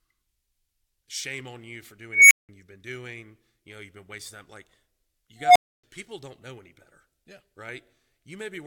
shame on you for doing you've been doing. You know you've been wasting time. Like you people don't know any better. Yeah. Right. You may be